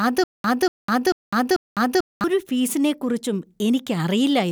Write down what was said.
ഒരു ഫീസിനെക്കുറിച്ചും എനിക്കറിയില്ലായിരുന്നു.